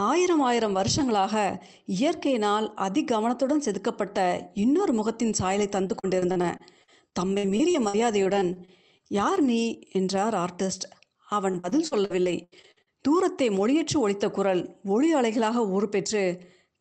ஆயிரம் ஆயிரம் வருஷங்களாக இயற்கையினால் அதிகவனத்துடன் செதுக்கப்பட்ட இன்னொரு முகத்தின் சாயலை தந்து கொண்டிருந்தன தம்மை மீறிய மரியாதையுடன் யார் நீ என்றார் ஆர்டிஸ்ட் அவன் பதில் சொல்லவில்லை தூரத்தை மொழியற்று ஒழித்த குரல் ஒளி அலைகளாக உருப்பெற்று